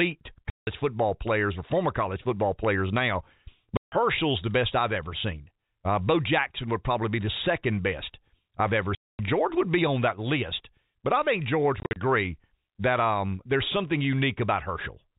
elite college football players or former college football players now. But Herschel's the best I've ever seen. Uh, Bo Jackson would probably be the second best I've ever George would be on that list, but I think George would agree that um, there's something unique about Herschel.